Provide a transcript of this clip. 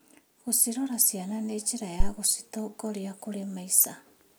Gũcirora ciana nĩ njĩra wa gũcitongoria kũrĩ maica.